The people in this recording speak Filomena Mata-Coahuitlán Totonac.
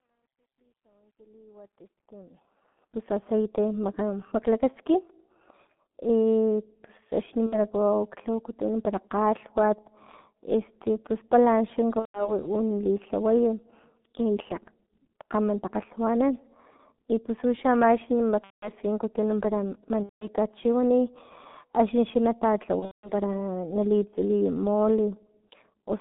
tuk lhawa ki liwat este pus aceite mak- maklakaskin i pus axni para kawau lhawakutun para kgalhwat este pala xa u lilhaway i tlakg kgama takalhwanan i pus uxa ama tu maklakaskin para mnteca para chiwani axni xa na talhawaya para nalitsiliy mole,